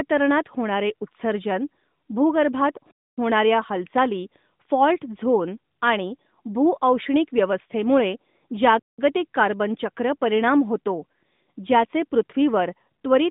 बाह्यावतरणात होणारे उत्सर्जन, भूगर्भात होणाऱ्या हालचाली फॉल्ट झोन आणि भूऔष्णिक व्यवस्थेमुळे जागतिक कार्बन चक्र परिणाम होतो, ज्याचे पृथ्वीवर त्वरित